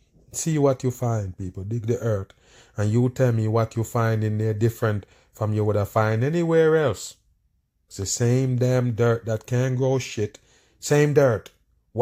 See what you find, people. Dig the earth. And you tell me what you find in there different from you would have find anywhere else. It's the same damn dirt that can grow shit. Same dirt.